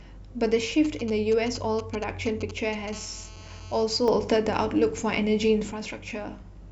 but the shift in the U S oil production picture has also altered the outlook for energy infrastructure